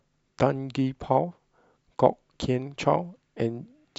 Tan Gee Paw Kwok Kian Chow and